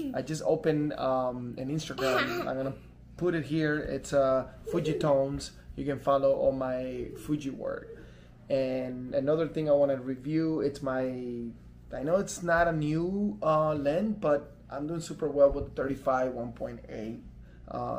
I just opened um, an Instagram, I'm gonna put it here. It's uh, Fuji Tones. You can follow all my Fuji work. And another thing I want to review, it's my, I know it's not a new uh, lens, but I'm doing super well with 35 1.8 uh,